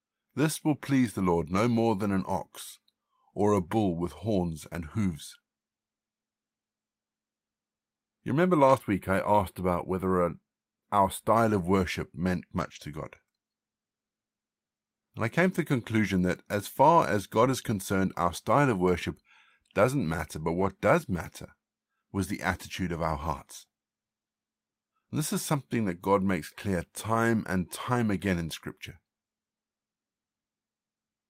This will please the Lord no more than an ox or a bull with horns and hooves. You remember last week I asked about whether a, our style of worship meant much to God. And I came to the conclusion that as far as God is concerned, our style of worship doesn't matter, but what does matter was the attitude of our hearts. And this is something that God makes clear time and time again in Scripture.